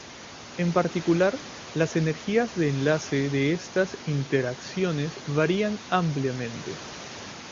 En particular, las energías de enlace de estas interacciones varían ampliamente.